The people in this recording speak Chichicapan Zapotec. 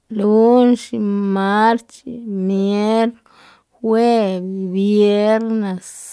Lun´dxi, marchxí, miercu, juevi, vierna,